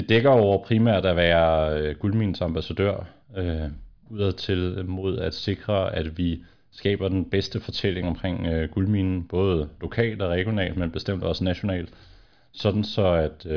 det dækker over primært at være øh, guldminens ambassadør øh, udad til mod at sikre, at vi skaber den bedste fortælling omkring øh, guldminen, både lokalt og regionalt, men bestemt også nationalt, sådan så at